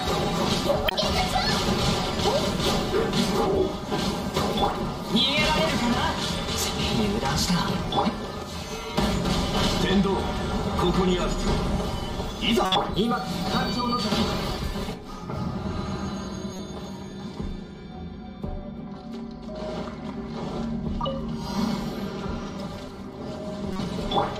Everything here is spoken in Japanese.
した天道ここにあるいざ今誕生の時